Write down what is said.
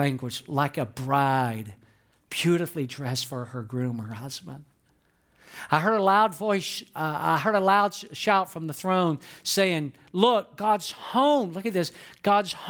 language like a bride, beautifully dressed for her groom, her husband. I heard a loud voice, uh, I heard a loud shout from the throne saying, Look, God's home, look at this, God's